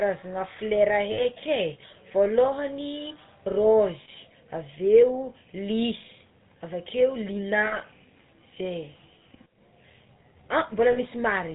karazana flera eky é voalohany raozy, aveo lisy, avakeo lilà zay a mbola misy marigny